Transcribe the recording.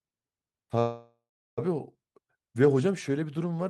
Tabii o- ve hocam şöyle bir durum